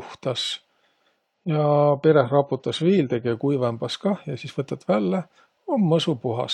puhtas. Ja peräh raputas viil, tege kuivõmbas kah ja sis võtat vällä, om mõsu puhas.